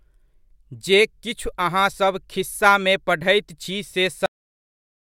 जे किछु अहाँसभ खिस्सामे पढ़ैत छी से सत्य